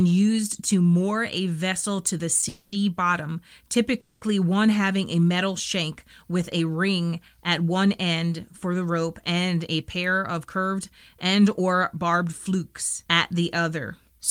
used to moor a vessel to the sea bottom, typically one having a metal shank with a ring at one end for the rope and a pair of curved and or barbed flukes at the other.